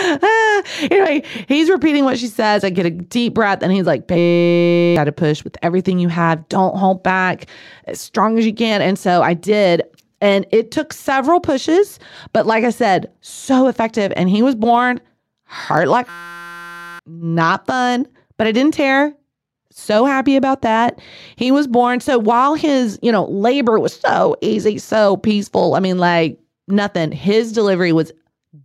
anyway, he's repeating what she says. I get a deep breath, and he's like, Babe, got to push with everything you have. Don't hold back as strong as you can. And so I did. And it took several pushes, but like I said, so effective. And he was born heart like not fun, but I didn't tear. So happy about that. He was born. So while his, you know, labor was so easy, so peaceful, I mean, like nothing, his delivery was